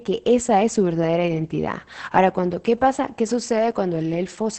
que esa es su verdadera identidad. Ahora, cuando, ¿qué pasa? ¿Qué sucede cuando el elfo se